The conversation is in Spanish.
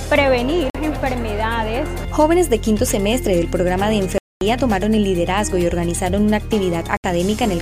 prevenir las enfermedades. Jóvenes de quinto semestre del programa de enfermería tomaron el liderazgo y organizaron una actividad académica en el